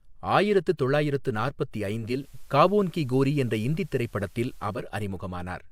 ஆயிரத்து தொள்ளாயிரத்து நாற்பத்தி ஐந்தில் காவோன் கி கோரி என்ற இந்தி திரைப்படத்தில் அவர் அறிமுகமானார்.